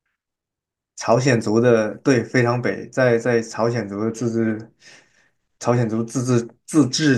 朝鲜族的，对，非常北，在在朝鲜族的自治，朝鲜族自治自治